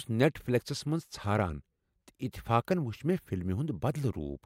net flakes منز ژھاران، تہٕ اتفاقن وُچھ مےٚ فِلمہِ ہُند بدلہٕ روٗپ